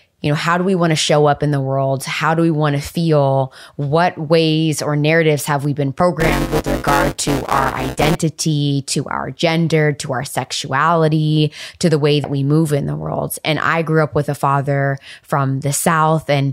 you know how do we want to show up in the world how do we want to feel what ways or narratives have we been programmed with regard to our identity to our gender to our sexuality to the way that we move in the world and i grew up with a father from the south and